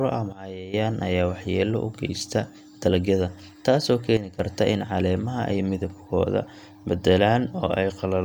ama cayayaan ayaa waxyeello u geysta dalagyada, taasoo keeni karta in caleemaha ay midabkooda beddelaan oo ay qalalaan.